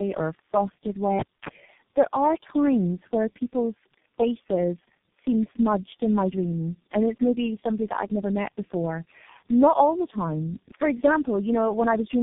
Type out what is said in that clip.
or a frosted way? There are times where people's faces seem smudged in my dream and it's maybe somebody that I've never met before. Not all the time. For example, you know, when I was dreaming